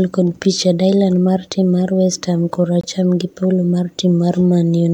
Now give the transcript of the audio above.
kod picha, Dilan mar tim mar west ham(koracham) gi paulo mar tim mar man